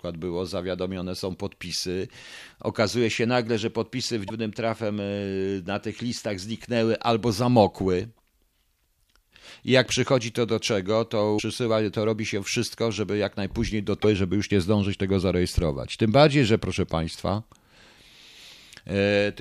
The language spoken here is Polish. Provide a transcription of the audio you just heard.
było, zawiadomione są podpisy. Okazuje się nagle, że podpisy w dziwnym trafem y, na tych listach zniknęły albo zamokły. I jak przychodzi to do czego, to przysyła, to robi się wszystko, żeby jak najpóźniej dotarły, żeby już nie zdążyć tego zarejestrować. Tym bardziej, że proszę Państwa, E,